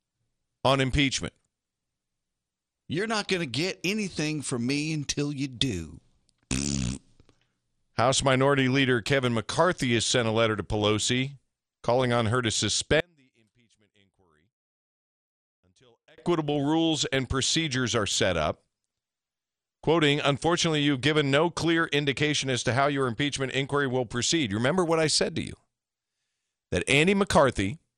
on impeachment. You're not going to get anything from me until you do. House Minority Leader Kevin McCarthy has sent a letter to Pelosi calling on her to suspend the impeachment inquiry until equitable rules and procedures are set up. Quoting, unfortunately, you've given no clear indication as to how your impeachment inquiry will proceed. Remember what I said to you that Andy McCarthy,